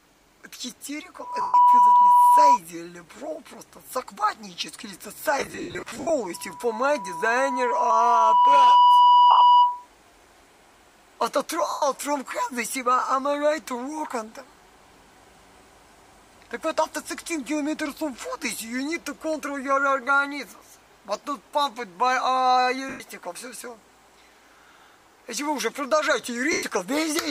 От это эпизод не сайди или про, просто сакбатнический лицо сайди или про, если по помай дизайнер опять. А то трал тром кэнди себя, am I right to work on them? Так вот, автоцектин километр футис, юнит to control your organisms. Вот тут pumped by uh, юристиков, все-все. Если вы уже продолжаете юристиков, везде